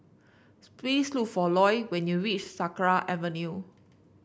please look for Ilo when you reach Sakra Avenue